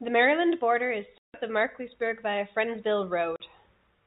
The Maryland border is south of Markleysburg via Friendsville Road.